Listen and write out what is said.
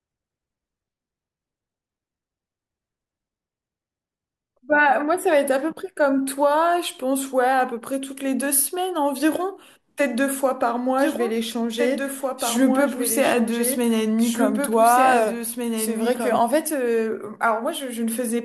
Bah, moi, ça va être à peu près comme toi. Je pense, ouais, à peu près toutes les deux semaines environ. Peut-être deux fois par mois, je vais les changer. Je peux pousser à deux semaines et demie comme toi. Euh, c'est vrai que, en fait, euh, alors moi, je, je ne faisais